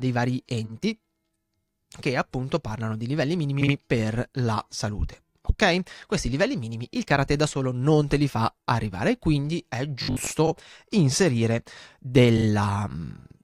dei vari enti che appunto parlano di livelli minimi per la salute. Ok? Questi livelli minimi il karate da solo non te li fa arrivare, quindi è giusto inserire della, mm,